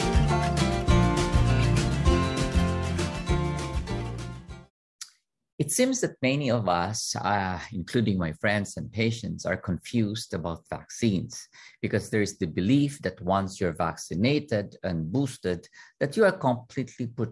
It seems that many of us, uh, including my friends and patients, are confused about vaccines because there is the belief that once you're vaccinated and boosted, that you are completely